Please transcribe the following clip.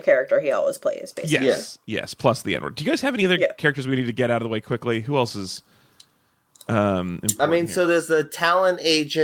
character he always plays. Basically. Yes, yes. Plus the N word. Do you guys have any? other yeah. characters we need to get out of the way quickly? Who else is? Um, I mean, here? so there's a talent agent,